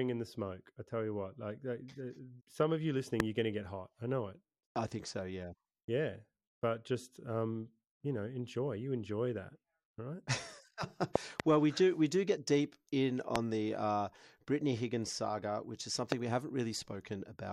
bringing the smoke. I tell you what, like some of you listening, you're going to get hot. I know it. I think so. Yeah. Yeah. But just um, you know enjoy you enjoy that right? well, we do we do get deep in on the uh, Brittany Higgins saga, which is something we haven't really spoken about